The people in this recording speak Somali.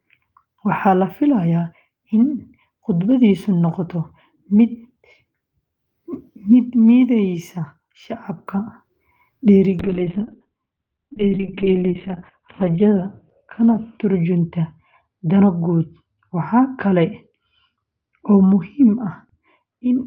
Waxaa la filayaa in khudbadiisu noqoto mid mideysa shacabka, dhiirrigelisa rajada, kana tarjunta dano guud. Waxaa kale oo muhiim ah in